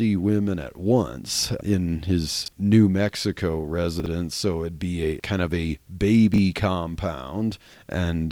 women at once in his New Mexico residence. So it'd be a kind of a baby compound. And